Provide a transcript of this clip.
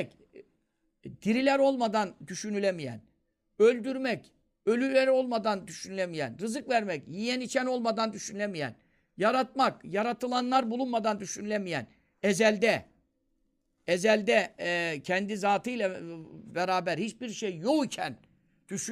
diriler olmadan düşünülemeyen, öldürmek, ölüler olmadan düşünülemeyen, rızık vermek, yiyen içen olmadan düşünülemeyen, yaratmak, yaratılanlar bulunmadan düşünülemeyen, ezelde, ezelde e, kendi zatıyla beraber hiçbir şey yok iken